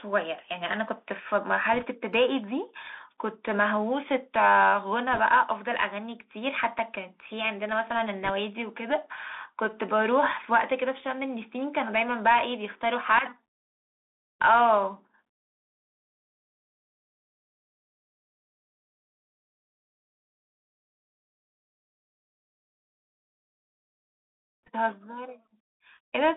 صغير يعني انا كنت في مرحلة ابتدائي دي كنت مهووسة آه، غنى بقى افضل اغني كتير حتى كانت في عندنا مثلا النوادي وكده كنت بروح في وقت كده في شم النسيم كانوا دايما بقى ايه بيختاروا حد اه بتهزري ايه ده